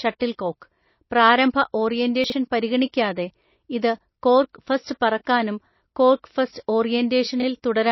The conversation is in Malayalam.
ഷട്ടിലുക്കോക്ക്, പ്രാരംഭ ഓറിയന്റേഷൻ പരിഗണിക്കാതെ, ഇത് കോർക്ക് ഫസ്റ്റ് പറക്കാനും കോർക്ക് ഫസ്റ്റ് ഓറിയന്റേഷനിൽ തുടരാനും